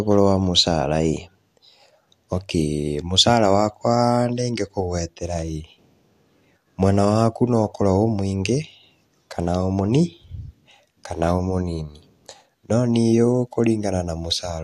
ũhoro wa mũcara-ĩ, okay mũcara wakwa ndĩngĩkũgwetera-ĩ, mwena waku no ũkorwo wĩ mũingĩ kana o mũni, kana o mũnini. Noniũ kũringana na mũcara